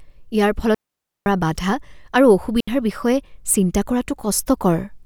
ইয়াৰ ফলত পৰা বাধা আৰু অসুবিধাৰ বিষয়ে চিন্তা কৰাটো কষ্টকৰ।